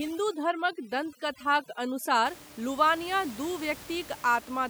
हिन्दू धर्मक दन्तकथाक अनुसार लुवानिया दू व्यक्तिक आत्मा